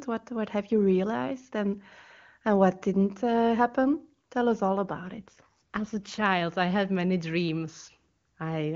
What what have you realized and and what didn't uh, happen? Tell us all about it. As a child, I had many dreams. I,